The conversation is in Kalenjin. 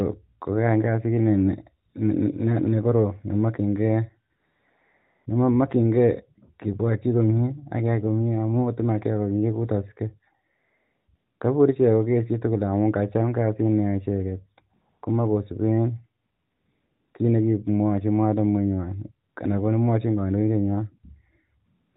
kokakoai kasit ne korom nemokyinkei kibwotchi komie akeai komie amu tamakiai komie kakur ichek kogeer kila mtu amu kacham kasit neoe icheket komach kosuben kiit nekimwachin mwalimutnywan kanekamwachin kandoindetnywan.